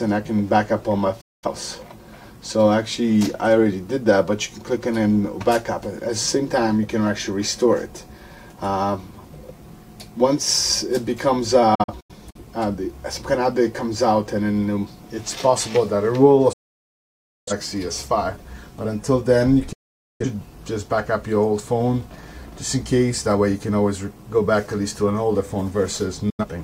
and I can back up all my files. So actually, I already did that, but you can click on and backup At the same time, you can actually restore it. Uh, once it becomes uh, uh, the, some kind of update comes out, and then um, it's possible that it will Galaxy S5. But until then, you can should just back up your old phone, just in case. That way, you can always go back at least to an older phone versus nothing.